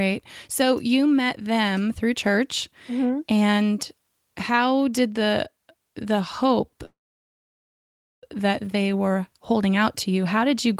great. So you met them through church, mm-hmm. and how did the the hope that they were holding out to you, how did you